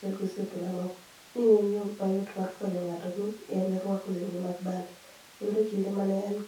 gi osiepenia moko, ni e eni yo mayot mar fweniyo nig'ato, ni e arwako lewnii mag banid, kenido e kinide ma ni e ani